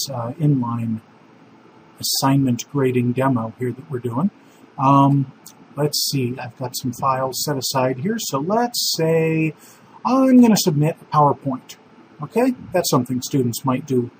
uh, inline assignment grading demo here that we're doing. Um, let's see, I've got some files set aside here, so let's say I'm going to submit a PowerPoint. Okay, that's something students might do